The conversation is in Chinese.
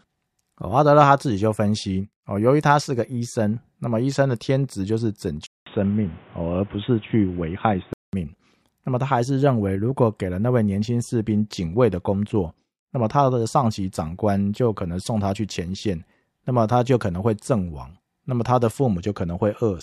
哦，阿德勒他自己就分析哦，由于他是个医生，那么医生的天职就是拯救生命哦，而不是去危害生命。那么他还是认为，如果给了那位年轻士兵警卫的工作，那么他的上级长官就可能送他去前线，那么他就可能会阵亡，那么他的父母就可能会饿